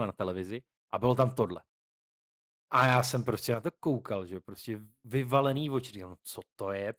na televizi a bylo tam tohle. A já jsem prostě na to koukal, že prostě vyvalený oči, říkám, no co to je